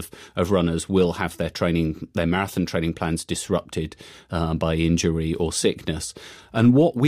of, of runners will have their training, their marathon training plans disrupted uh, by injury or sickness. And what we